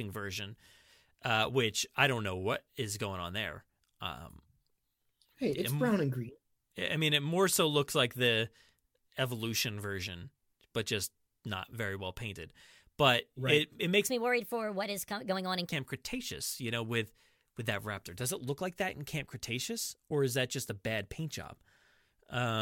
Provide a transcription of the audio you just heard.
version uh, which I don't know what is going on there. Um, hey, it's it, brown and green. I mean, it more so looks like the evolution version, but just not very well painted. But right. it, it makes me worried for what is co- going on in Camp Cretaceous, you know, with with that raptor. Does it look like that in Camp Cretaceous, or is that just a bad paint job? Um,